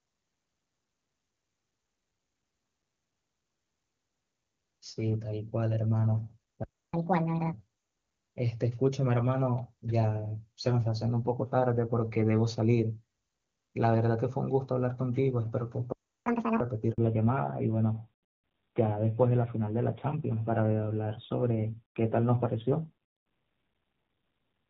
Sí, tal cual, hermano. Tal cual, la verdad. Este, escúchame, hermano, ya se me está haciendo un poco tarde porque debo salir. La verdad que fue un gusto hablar contigo. Espero que pronto se vuelva a repetir la llamada y bueno, ya después de la final de la Champions para hablar sobre qué tal nos pareció.